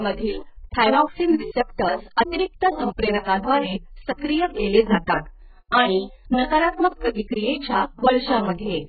ग्रंथीमधील thyroxine receptors अतिरिक्त संप्रेरकाद्वारे सक्रिय केले जातात आणि नकारात्मक प्रतिक्रियेच्या वळशामध्ये